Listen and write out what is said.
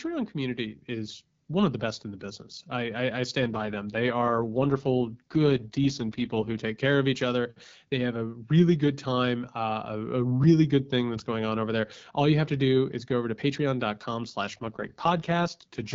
Patreon community is one of the best in the business. I, I, I, stand by them. They are wonderful, good, decent people who take care of each other. They have a really good time, uh, a, a, really good thing that's going on over there. All you have to do is go over to patreon.com slash podcast to